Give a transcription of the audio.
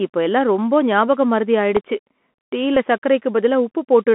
இப்ப எல்லாம் ரொம்ப ஞாபகம் மறதி ஆயிடுச்சு. டீயில சர்க்கரைக்கு பதிலா உப்பு